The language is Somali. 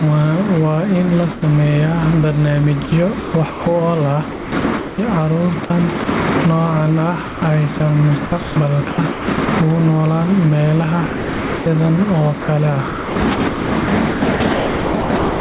Waa in la sameeyaa barnaamijyo wax ku ool ah si caruurta noocan ah aysan mustaqbalka ugu noolaan meelaha sidan oo kale ah.